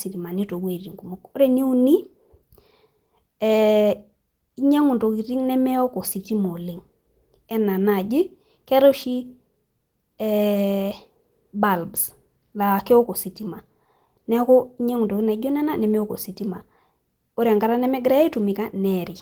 sitimani too wuejitin kumok. ore eneuni, ee inyiang'u ntokitin nemeok ositima oleng. anaa naaji keetae oshi, ee bulbs laa keok ositima. neku inyiang'u ntokitin naijo nena nemeok ositima. ore enkata nemegira aitumika neeri.